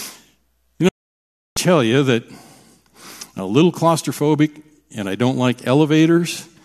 you tell you that I'm a little claustrophobic, and I don't like elevators,